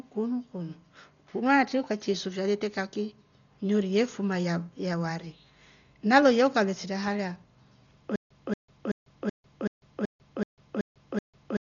kunu, kunu kunuatri ukaichya isufria letre kaki nduria ilifuma ya wari naleiya kalesira halya